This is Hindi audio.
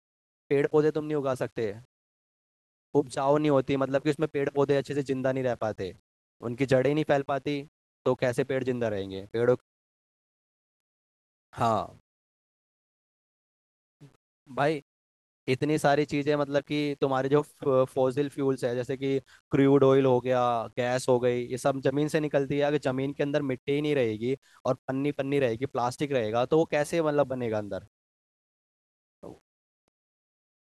पेड़ पौधे तुम नहीं उगा सकते उपजाऊ नहीं होती मतलब कि उसमें पेड़ पौधे अच्छे से जिंदा नहीं रह पाते उनकी जड़ें नहीं फैल पाती तो कैसे पेड़ जिंदा रहेंगे पेड़ों हाँ भाई इतनी सारी चीजें मतलब कि तुम्हारे जो फॉसिल फ्यूल्स है जैसे कि क्रूड ऑयल हो गया गैस हो गई ये सब जमीन से निकलती है अगर जमीन के अंदर मिट्टी ही नहीं रहेगी और पन्नी पन्नी रहेगी प्लास्टिक रहेगा तो वो कैसे मतलब बनेगा अंदर